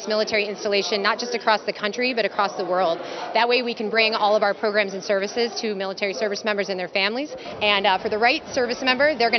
military installation, not just across the country, but across the world. That way, we can bring all of our programs and services to military service members and their families. And uh, for the right service member, they're going